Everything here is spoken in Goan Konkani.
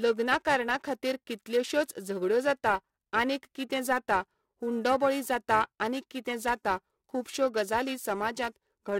लग्ना कारणां खातीर कितल्योश्योच झगड्यो जाता आनीक कितें जाता हुंडो बळी जाता आनीक कितें जाता खुबशो गजाली समाजांत